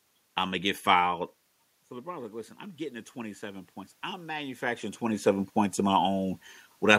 I'm gonna get fouled. So LeBron's like, listen, I'm getting to 27 points. I'm manufacturing 27 points of my own without